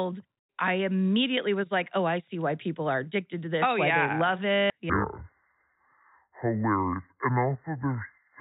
I immediately was like, oh, I see why people are addicted to this, oh, why yeah. they love it. Yes. It's hilarious. And also, there's so